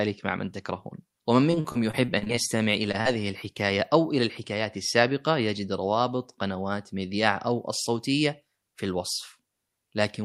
مع من تكرهون ومن منكم يحب أن يستمع إلى هذه الحكاية أو إلى الحكايات السابقة يجد روابط قنوات مذياع أو الصوتية في الوصف لكن